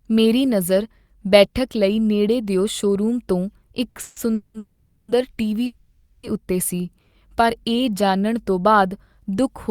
ਮੇਰੀ ਨਜ਼ਰ ਬੈਠਕ ਲਈ ਨੇੜੇ ਦਿਓ ਸ਼ੋਅਰੂਮ ਤੋਂ ਇੱਕ ਸੁੰਦਰ ਟੀ.ਵੀ. ਉੱਤੇ ਸੀ ਪਰ ਇਹ ਜਾਣਨ ਤੋਂ ਬਾਅਦ ਦੁੱਖ